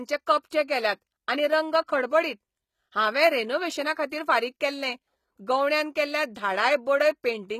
कपचे गेल्यात, आनी रंग खडबडीत. हांवें रॅनोव्हेशनाखातीर फारीक केल्लें, गवंड्यान केल्ल्या धाडाय बडय पेन्टींगाच्या